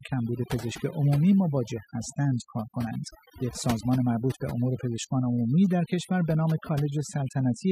کمبود پزشک عمومی مواجه هستند کار کنند. یک سازمان مربوط به امور پزشکان عمومی در کشور به نام کالج سلطنتی